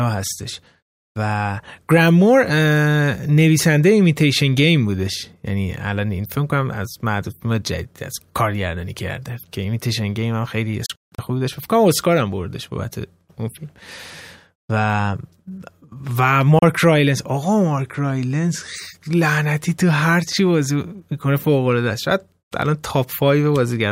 هستش و گرامور نویسنده ایمیتیشن گیم بودش یعنی الان این فیلم کنم از ما جدید از کارگردانی کرده که ایمیتیشن گیم هم خیلی اسکریپت خوبی داشت فکر کنم اسکار هم بردش بابت اون فیلم و و مارک رایلنس آقا مارک رایلنس لعنتی تو هر چی بازی میکنه فوق العاده الان تاپ 5 بازیگرای